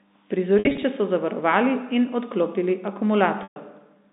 Prizorišče so zavarovali in odklopili akumulator.